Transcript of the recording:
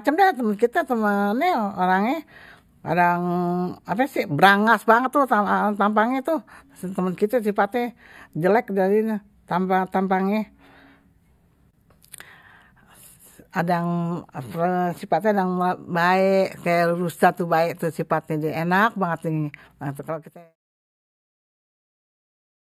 macem dah temen kite orangnye. ada yang ape sih berangas banget tampangnye, temen kite tuh sifatnye jelek, tampangnye, ada yang sifatnye baek kayak rusna tuh sifatnye baek, die enak banget kalo kite ini